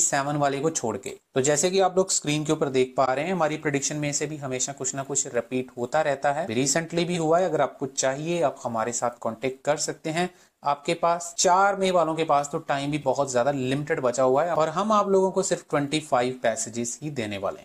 27 वाले को छोड़ के तो जैसे कि आप लोग स्क्रीन के ऊपर देख पा रहे हैं हमारी प्रोडिक्शन में से भी हमेशा कुछ ना कुछ रिपीट होता रहता है रिसेंटली भी हुआ है अगर आपको चाहिए आप हमारे साथ कांटेक्ट कर सकते हैं आपके पास चार मे वालों के पास तो टाइम भी बहुत ज्यादा लिमिटेड बचा हुआ है और हम आप लोगों को सिर्फ फाइव पैसेजेस ही देने वाले